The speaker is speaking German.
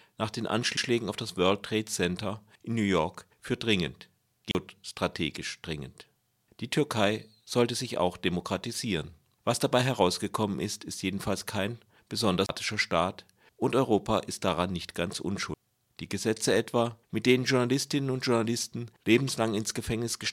nach den Anschlägen auf das World Trade Center in New York für dringend, geostrategisch dringend. Die Türkei sollte sich auch demokratisieren. Was dabei herausgekommen ist, ist jedenfalls kein besonders demokratischer Staat, und Europa ist daran nicht ganz unschuldig. Die Gesetze etwa, mit denen Journalistinnen und Journalisten lebenslang ins Gefängnis